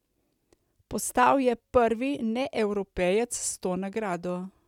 Postal je prvi Neevropejec s to nagrado.